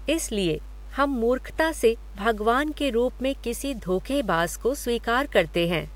इसलिए हम मूर्खता से भगवान के रूप में किसी धोख़ेबाज़ को स्वीकार करते हैं।